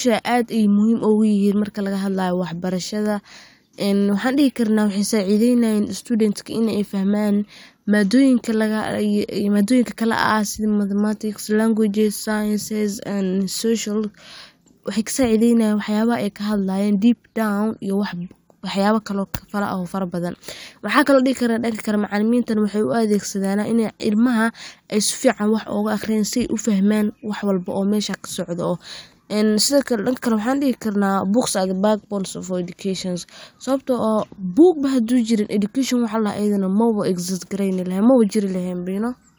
Bugashaan aad bey muhiim ugu yihiin marka laga hadlaayo wax barashada ,ee waxaan dhihi karnaa waxey sacideynayiin students ka inay fahmaan, madoyinka kala ah, sida Mathematics, languages, sciences and social, waxey ka sacideynayiin waxyabaha ay ka hadlayiin deepdown iyo waxyaaba kale oo fara badan . Maxaan kale oon dhihi karaa dhanka kale, macalimintana waxey u adegsadanaa in ay ilamaha sifican wax ooga aqriyaan si ay u fahmaan wax walbo oo meesha ka socdo. Sidokale dhanka kale waxaan dhihi karnaa books are the backbones of our educations, sawabtoo oo book bo haduu jirin education wax la dhaho mawa exist gareyni laheen mawa jiri laheen ba you know.